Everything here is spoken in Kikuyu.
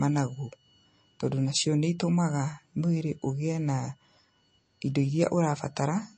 managu. Tondũ nacio nĩ itũmaga mwĩrĩ ũgĩe na indo irĩa ũrabatara